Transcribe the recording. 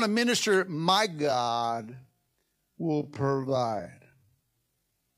to minister. My God will provide.